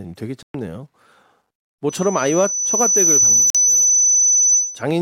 사연이 되게 짧네요. 모처럼 아이와 처가댁을 방문했어요. 장인